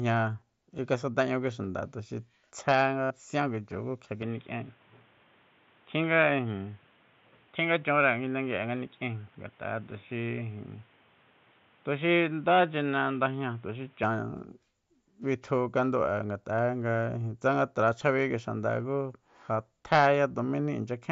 kikasenta'ñu kui xanda tuxi tsje nga si'an kui chu ku kjia kinik'ien tjin nga ijin tjin nga chunre nguindehui'e nga nik'ien ngat'a tuxi ijin tuxi nda chine ndajñáa tuxi chan bitju kandu'e ngat'a tsanga tra chjabi kui xanda ku ja tjéya tumini inchya kjien